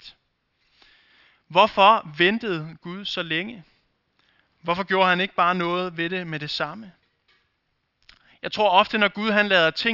Hvorfor ventede Gud så længe? Hvorfor gjorde han ikke bare noget ved det med det samme? Jeg tror ofte, når Gud han lader tingene